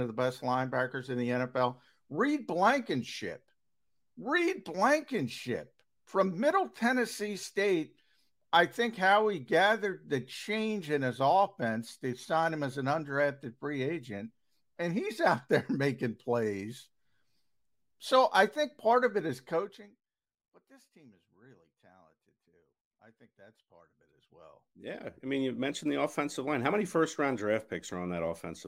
of the best linebackers in the NFL. Reed Blankenship, Reed Blankenship from Middle Tennessee State. I think how he gathered the change in his offense They signed him as an undrafted free agent, and he's out there making plays. So I think part of it is coaching, but this team is really talented too. I think that's part of it as well. Yeah. I mean, you mentioned the offensive line. How many first round draft picks are on that offensive